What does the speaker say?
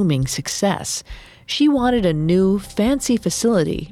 success. She wanted a new, fancy facility